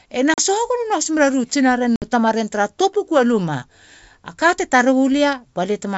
ena soho gono nuahas mere tsinaren tamaren tra toa puku a luma. A kete taregulia balia tema